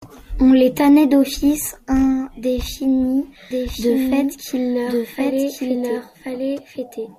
On les tannait d'offices indéfinis, de fêtes qu'il leur fallait fêter.